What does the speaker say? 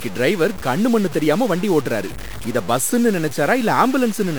Driver கண்ணு மண்ணு தெரியாம வண்டி ஓட்டுறாரு. இத பஸ்ஸுனு நினைச்சாரா இல்ல ஆம்புலன்ஸ்னு